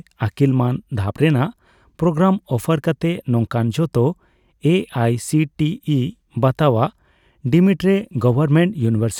ᱟᱹᱠᱤᱞ ᱢᱟᱱ ᱫᱷᱟᱯ ᱨᱮᱱᱟᱜ ᱯᱨᱳᱜᱨᱟᱢ ᱚᱯᱷᱟᱨ ᱠᱟᱛᱮ ᱱᱚᱝᱠᱟᱱ ᱡᱷᱚᱛᱚ A I C T E ᱵᱟᱛᱟᱣᱟᱜ ᱰᱤᱢᱰ ᱜᱚᱣᱚᱨᱢᱮᱱᱴ ᱤᱭᱩᱱᱤᱣᱮᱨᱥᱤᱴᱤ